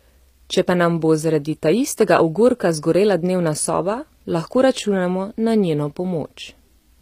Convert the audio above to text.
Če pa nam bo zaradi taistega ogorka zgorela dnevna soba, lahko računamo na njeno pomoč.